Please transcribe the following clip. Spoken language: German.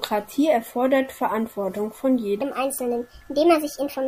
Demokratie erfordert Verantwortung von jedem einzelnen, indem er sich informiert